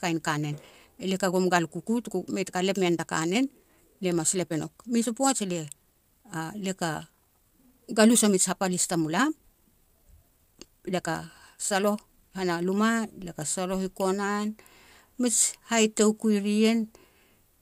kain kanen. Elia ka gum gal kuku tuku mei taka lep mean ta kanen, lia mas lep e nouk. Mes u poaj, elia lia ka galus a mij hapalis tamulam, lia ka saloh han a luma, lia ka saloh i konan. Mij hai toukui ri ien.